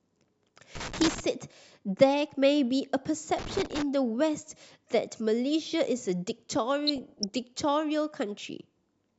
he said there may be a perception in the West that Malaysia is a country